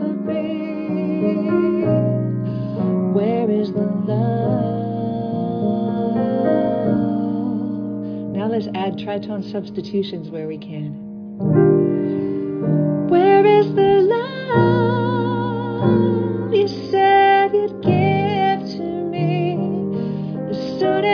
be? Where is the love? Now let's add tritone substitutions where we can. Where is the love you said?